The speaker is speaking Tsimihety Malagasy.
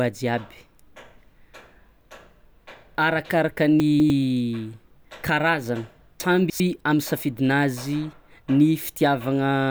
jiaby arakaraka ny karazany, samby amy safidinazy ny fitiavagna